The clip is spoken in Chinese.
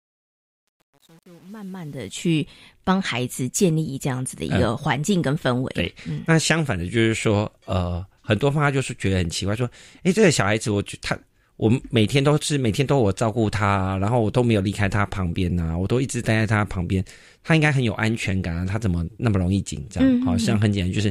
其实我们应该小的时候就慢慢的去。帮孩子建立这样子的一个环境跟氛围。对，那相反的，就是说，呃，很多妈妈就是觉得很奇怪，说，哎，这个小孩子，我就他，我每天都是每天都我照顾他，然后我都没有离开他旁边呐，我都一直待在他旁边，他应该很有安全感啊，他怎么那么容易紧张？好像很简单，就是